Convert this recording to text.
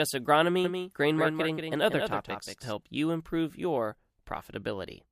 agronomy, grain marketing, and other topics to help you improve your profitability.